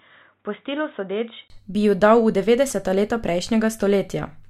Po stilu sodeč bi ju dal v devetdeseta leta prejšnjega stoletja.